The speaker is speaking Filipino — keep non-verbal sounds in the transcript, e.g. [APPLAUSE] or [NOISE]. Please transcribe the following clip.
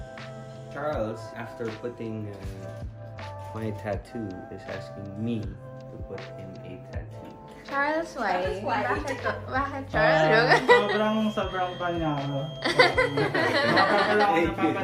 Charles, after putting uh, my tattoo, is asking me to put him a tattoo. Charles, why? Charles, why? Ah, Charles? Uh, sobrang, sobrang panyalo. [LAUGHS] Nakapala na napapanood